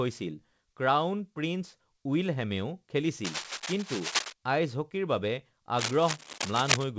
হৈছিল, crown prince উইলহেমেও খেলিছিল, কিন্তু আইচ হকীৰ বাবে আগ্ৰহ ম্লান হৈ